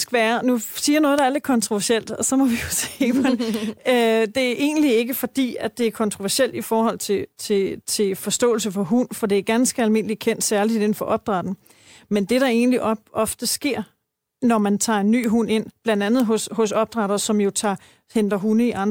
være, nu siger jeg noget, der er lidt kontroversielt, og så må vi jo se, men øh, det er egentlig ikke fordi, at det er kontroversielt i forhold til, til, til forståelse for hund, for det er ganske almindeligt kendt, særligt inden for opdrætten. Men det, der egentlig op, ofte sker, når man tager en ny hund ind, blandt andet hos, hos opdrættere, som jo tager, henter hunde i andre